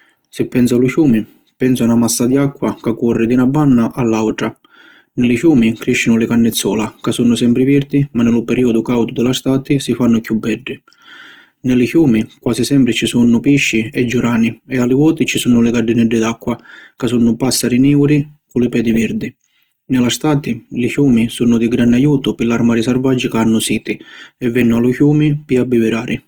Si pensu a un ciumi pensu a na massa di acqua ca curri di na banna a l’autra. Ni li ciumi criscinu li cannizzola ca sunnu sempri virdi ma ni lu periodu caudu di la stati si fannu chiù beddi. Ni li ciumi quasi sempri ci sunnu pisci e giurani e a li voti ci sunnu li gaddineddi d’acqua, ca sunnu pàssari niuri cu li pedi virdi. Ni la stati, li ciumi sunnu di granni ajutu pi l’armali sarvaggi ca hannu siti e vennu a lu ciumi pi abbivirari.